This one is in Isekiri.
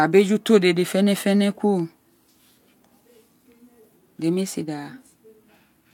bejuto deti faffene buru